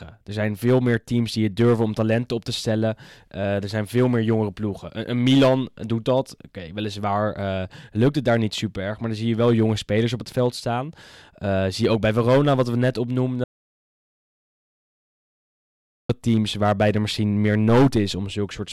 Er zijn veel meer teams die het durven om talenten op te stellen. Eh, er zijn veel meer jongere ploegen. Een, Milan doet dat. Oké, weliswaar eh, lukt het daar niet super erg. Maar dan zie je wel jonge spelers op het veld staan. Eh, zie je ook bij Verona, wat we net opnoemden. andere teams waarbij er misschien meer nood is om zulke soort